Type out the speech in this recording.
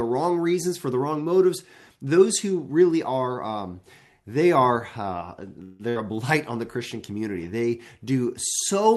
wrong reasons, for the wrong motives. Those who really are um, they are uh, they're a blight on the Christian community. They do so